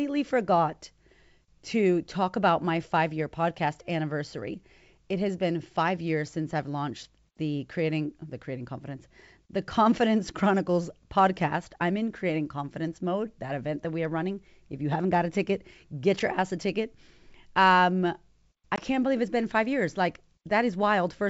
forgot to talk about my five year podcast anniversary. It has been five years since I've launched the creating the creating confidence the confidence chronicles podcast i'm in creating confidence mode that event that we are running if you haven't got a ticket get your ass a ticket um, i can't believe it's been five years like that is wild first